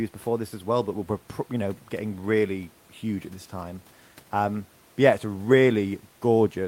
years before this as well, but were you know getting really huge at this time. Um, but yeah, it's a really gorgeous